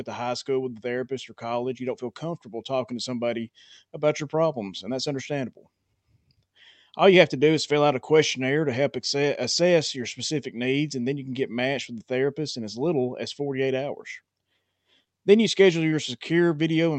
to high school with a therapist or college, you don't feel comfortable talking to somebody about your problems, and that's understandable. All you have to do is fill out a questionnaire to help assess your specific needs, and then you can get matched with a therapist in as little as 48 hours. Then you schedule your secure video